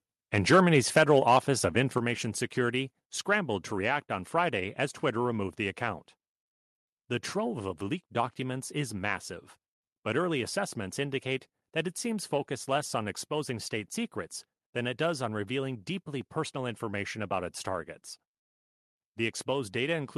and Germany's Federal Office of Information Security scrambled to react on Friday as Twitter removed the account. The trove of leaked documents is massive, but early assessments indicate that it seems focused less on exposing state secrets than it does on revealing deeply personal information about its targets. The exposed data includes